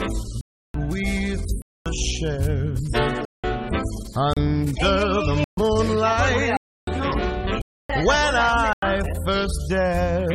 we've first shared under the moonlight oh, when I